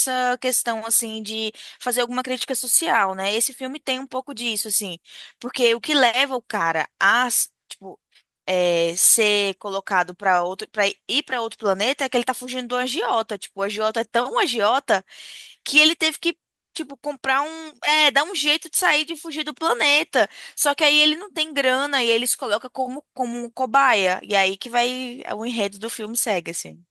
essa questão assim de fazer alguma crítica social, né? Esse filme tem um pouco disso assim, porque o que leva o cara a, tipo, é, ser colocado para outro, para ir para outro planeta é que ele tá fugindo do agiota. Tipo, o agiota é tão agiota que ele teve que, tipo, comprar um, é, dar um jeito de sair de fugir do planeta. Só que aí ele não tem grana e ele se coloca como, como um cobaia. E aí que vai, é, o enredo do filme segue, assim.